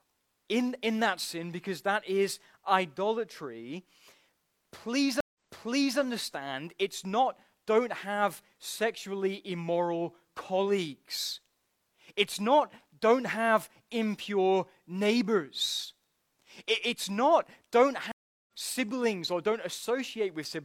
in, in that sin, because that is idolatry. Please understand, it's not, don't have sexually immoral colleagues. It's not don't have impure neighbors. It's not don't have siblings or don't associate with